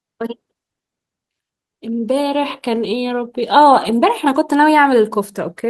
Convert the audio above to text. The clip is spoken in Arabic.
امبارح كان ايه يا ربي اه امبارح انا كنت ناويه اعمل الكفته اوكي